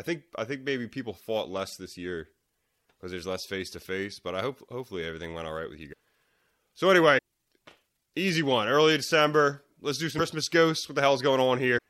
think I think maybe people fought less this year because there's less face to face. But I hope hopefully everything went all right with you So anyway, easy one. Early December. Let's do some Christmas ghosts. What the hell's going on here?